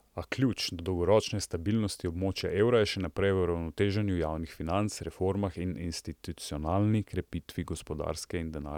A ključ do dolgoročne stabilnosti območja evra je še naprej v uravnoteženju javnih financ, reformah in institucionalni krepitvi gospodarske in